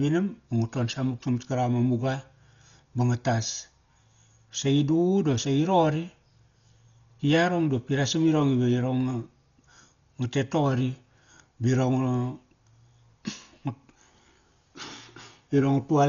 vinam ba nga ton samu samat karak ama muga Ba nga tas, saqi duququ da qosaqi roqori ki yarong dopki ra sam irong iva irong nga, nga tet toqori. Ba irong nga irong nga tu